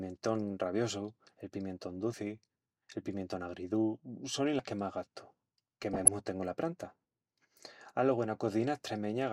pimientón raviosu, el pimientón duci, el pimientón agridú, sonin las que más gastu, que mesmu tengu la pranta. Alogu ena cozina estremeña